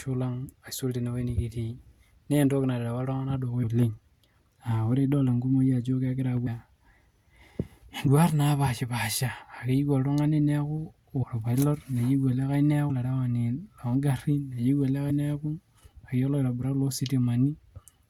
lang. Aisul tenewuji nikitii. Naa entoki naterws iltunganak dukuya oleng. Ore enkumoki ajo kegira aapuo aaya induata naapaashipaasha. Paa keyieu oltungani neaku orpilot neyieu olikai neaku olarewani loongarini neyieu olikai neeaku olaitobirani loositimani.